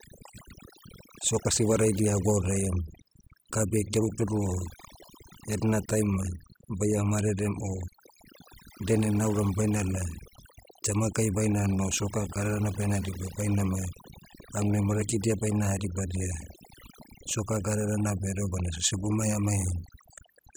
soccer sivaraidia agwouraiam. Gabeai kerukeru, edna taim ma, baia marerem o, dainai nauram bainala, jamakai baina noho soccer gadarana baina diba baina ma, hanuai marakidia baina hadibadia, soccer gadarana beh edebana so sibomai amai,